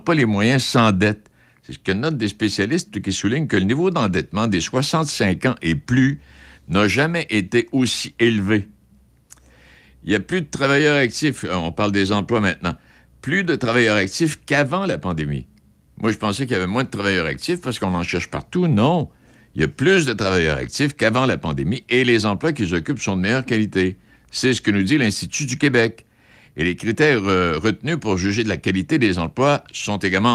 pas les moyens s'endettent. C'est ce que note des spécialistes qui soulignent que le niveau d'endettement des 65 ans et plus n'a jamais été aussi élevé. Il n'y a plus de travailleurs actifs. Euh, on parle des emplois maintenant plus de travailleurs actifs qu'avant la pandémie. Moi, je pensais qu'il y avait moins de travailleurs actifs parce qu'on en cherche partout. Non, il y a plus de travailleurs actifs qu'avant la pandémie et les emplois qu'ils occupent sont de meilleure qualité. C'est ce que nous dit l'Institut du Québec. Et les critères euh, retenus pour juger de la qualité des emplois sont également